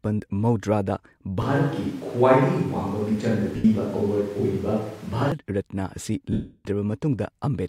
ꯃꯧꯗ꯭ꯔꯥꯗ ꯚꯥꯔꯠꯀꯤ ꯈ꯭ꯋꯥꯏꯗꯒꯤ ꯋꯥꯡꯕ ꯃꯤꯆꯝꯗ ꯄꯤꯕ ꯑꯦꯋꯥꯔꯗ ꯑꯣꯏꯔꯤꯕ ꯚꯥꯔꯠ ꯔꯠꯅꯥ ꯑꯁꯤ ꯂꯩꯈꯤꯗ꯭ꯔꯕ ꯃꯇꯨꯡꯗ